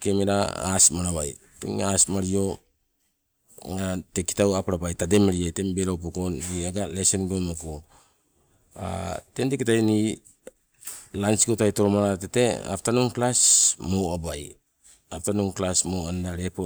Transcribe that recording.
Teke mela aasmalawai teng aas malio tei kitau apalabai tademeliai teng bello poko ni aga lesen meko, teng teketai ni lunch goi tai tolomala tete afternoon class mo abai, afternoon class mo anda lepo